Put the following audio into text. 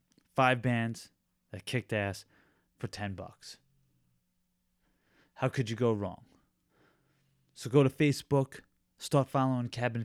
Five bands that kicked ass for 10 bucks. How could you go wrong? So go to Facebook, start following Cabin